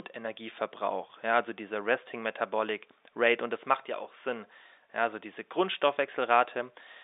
Grundenergieverbrauch. Ja, also diese Resting Metabolic Rate und das macht ja auch Sinn. Ja, also diese Grundstoffwechselrate,